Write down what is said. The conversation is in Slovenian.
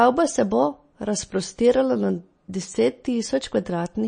Stavba se bo razprostirala na deset tisoč kvadratnih